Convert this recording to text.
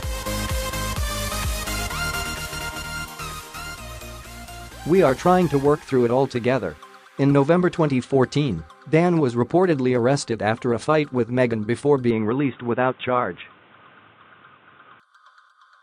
We are trying to work through it all together. In November 2014, Dan was reportedly arrested after a fight with Megan before being released without charge.